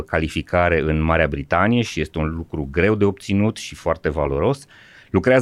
calificare în Marea Britanie și este un lucru greu de obținut și foarte valoros. Lucrează